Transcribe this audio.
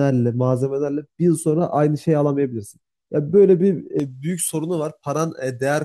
malzemelerle bir yıl sonra aynı şeyi alamayabilirsin. Ya böyle bir e, büyük sorunu var. Paran e, değer